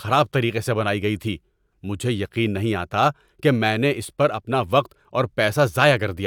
خراب طریقے سے بنائی گئی تھی۔ مجھے یقین نہیں آتا کہ میں نے اس پر اپنا وقت اور پیسہ ضائع کر دیا۔